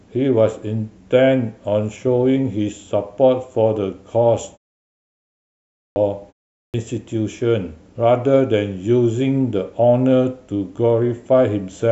he was intent on showing his support for the cause or institution rather than using the honour to glorify himself